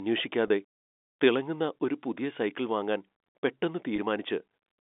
അന്വേഷിക്കാതെ തിളങ്ങുന്ന ഒരു പുതിയ സൈക്കിൾ വാങ്ങാൻ പെട്ടെന്ന് തീരുമാനിച്ച്